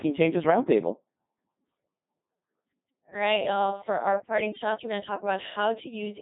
Changes Roundtable. All right, y'all. For our parting shots, we're going to talk about how to use